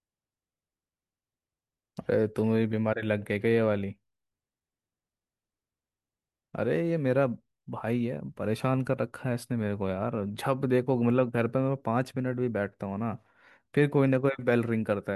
अरे तुम्हें भी बीमारी लग गई क्या ये वाली अरे ये मेरा भाई है परेशान कर रखा है इसने मेरे को यार जब देखो मतलब घर पे मैं पाँच मिनट भी बैठता हूँ ना फिर कोई ना कोई बेल रिंग करता है